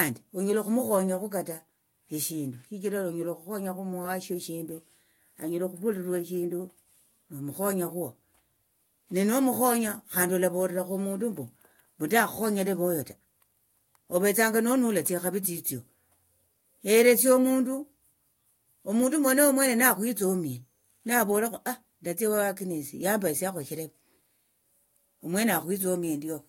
onyala okhumukhonyakho kata eshindu shichira onyala okhukhonyakho muwashio eshindu anyala okhuvolera eshindu nomukhonyakho nenomukhonyakho khandi olavolirakhu mundu mbu ndakhonya leveyo ta ovetsanga nonula tsikhavi tsitsio heresia omundu omundu mwenoyo omwene nakhwitsomie navolekho ndatsia wa agnesi yambesiakhu ehileve omwene akhwitsomie endio.